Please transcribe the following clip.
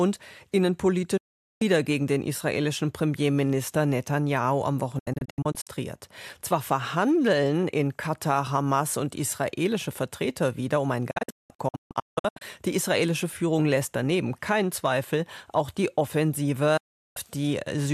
und innenpolitisch wieder gegen den israelischen Premierminister Netanyahu am Wochenende demonstriert. Zwar verhandeln in Katar Hamas und israelische Vertreter wieder um ein Geiselabkommen, aber die israelische Führung lässt daneben keinen Zweifel, auch die Offensive die